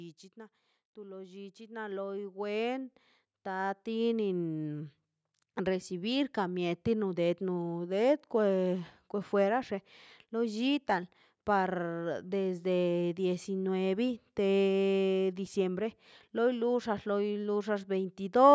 llichinan lo llichina lo wen da tinin recibir kamieti no de te no det miekwe ko fuera xe lo llitan desd par diecinuevi te diciembre loi luxa loi luxa veintidos